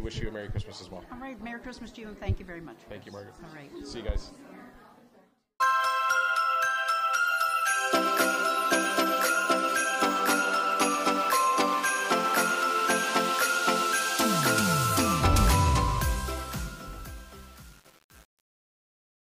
wish you a Merry Christmas as well. All right, Merry Christmas to you, and thank you very much. Thank you, Margaret. All right. See you guys.